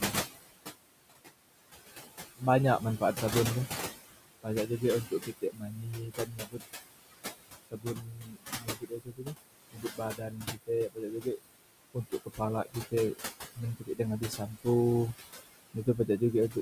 banyak manfaat sabon tu, pacek jugek untok kitek mandi e kan, nyabot sabon nyabot e ape e tu, nyabot badan kitek, pacek juge untok kepalak kitek men kitek dang habes sampo, dah tu pacek jugek untok